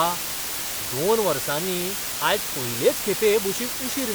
दोन वर्सांनी आयज पयलेच खेपे बशीक उशीर